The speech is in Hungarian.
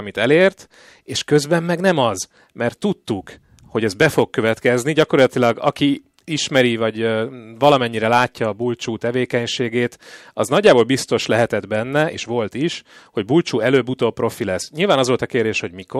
amit elért, és közben meg nem az, mert tudtuk, hogy ez be fog következni. Gyakorlatilag aki ismeri, vagy valamennyire látja a Bulcsú tevékenységét, az nagyjából biztos lehetett benne, és volt is, hogy Bulcsú előbb-utóbb profi lesz. Nyilván az volt a kérdés, hogy mikor,